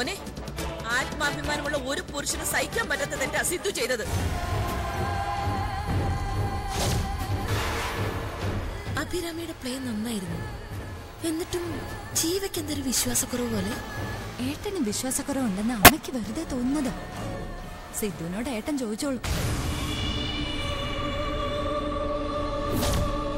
മോനെ ആത്മാഭിമാനമുള്ള ഒരു പുരുഷന് സഹിക്കാൻ പറ്റാത്തത് എന്റെ സിദ്ധു ചെയ്തത് അഭിരാമിയുടെ പ്ലേ നന്നായിരുന്നു എന്നിട്ടും ജീവയ്ക്ക് എന്തൊരു വിശ്വാസക്കുറവ് പോലെ ഏട്ടന് വിശ്വാസക്കുറവുണ്ടെന്ന് അമ്മയ്ക്ക് വെറുതെ തോന്നുന്നത് സിദ്ധുവിനോട് ഏട്ടൻ ചോദിച്ചോളൂ